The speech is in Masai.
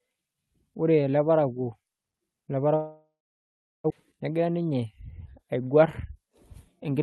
ore ele negira ninye aigwarr